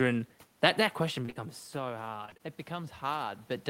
that that question becomes so hard. It becomes hard, but does the